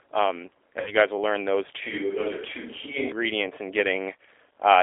Um, as guys will learn, those two those are two key ingredients in getting uh,